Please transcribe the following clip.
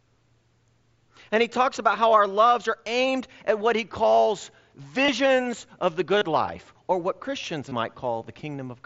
And he talks about how our loves are aimed at what he calls visions of the good life, or what Christians might call the kingdom of